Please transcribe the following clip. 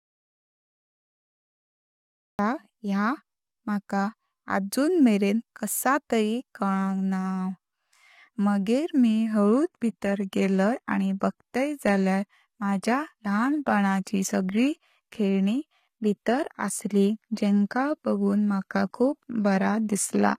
ह्या मका आजुन मरेन कशा तरी कलंक ना, मग्र मी हलून भितर गेला आनी बगतय जालयार मज्या ल्हान पनाची सगली खेळनी भितर आसली जेंका बगुन मका खूप बरा दिसलो।